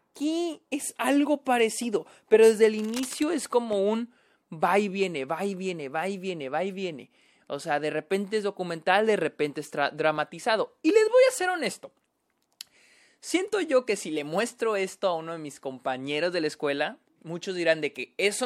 Aquí es algo parecido, pero desde el inicio es como un va y viene, va y viene, va y viene, va y viene. O sea, de repente es documental, de repente es dramatizado. Y les voy a ser honesto. Siento yo que si le muestro esto a uno de mis compañeros de la escuela, muchos dirán de que eso